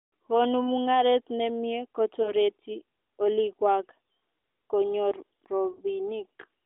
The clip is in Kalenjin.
Konu mungaret ne mie kotoreti olikwak konyor robinik